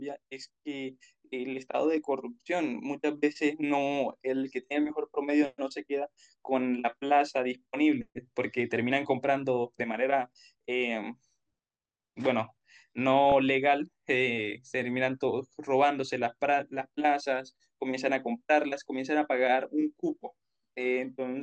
es que el estado de corrupción, muchas veces no, el que tiene el mejor promedio no se queda con la plaza disponible, porque terminan comprando de manera, eh, bueno, no legal, eh, se terminan todos robándose las, pra- las plazas, comienzan a comprarlas, comienzan a pagar un cupo. Eh, entonces,